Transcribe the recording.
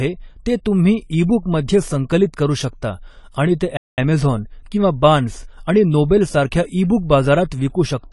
ते तुम्ही ईबुकमध्ये संकलित करू शकता आणि ते ॲमेझॉन किंवा बार्न्स आणि नोबल्स सारख्या ईबुक बाजारात विकू शकता.